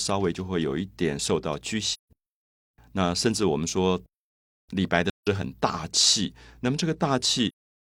稍微就会有一点受到局限。那甚至我们说。李白的很大气，那么这个大气